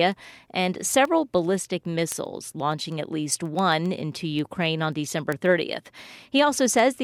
and several ballistic missiles, launching at least one into Ukraine on December 30th. He also says the